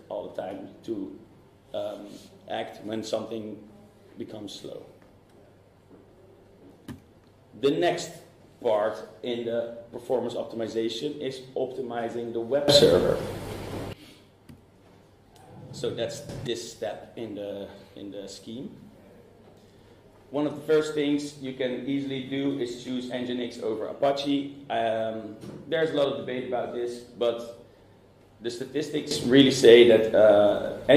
all the time to um, act when something becomes slow. The next part in the performance optimization is optimizing the web server. So that's this step in the in the scheme. One of the first things you can easily do is choose Nginx over Apache. Um, there's a lot of debate about this, but the statistics really say that uh,